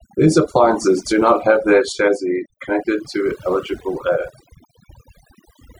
These appliances do not have their chassis connected to electrical earth.